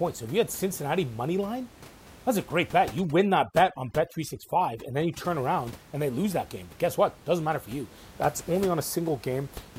points. So if you had Cincinnati money line, that's a great bet. You win that bet on Bet365, and then you turn around and they lose that game. But guess what? Doesn't matter for you. That's only on a single game.